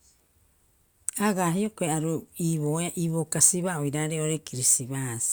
Agaa hioko'i aru iibooea iiboo kasibaa oiraarei oo'ore kirisibaasi